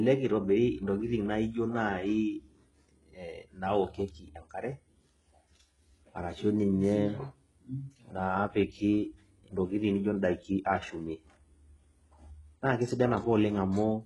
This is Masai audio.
itobiri intokiting naijo nai naokieki enkare, arashu ninye naapiki intokiting nijo daiki ashumie. Na kesidan apa oleng amu,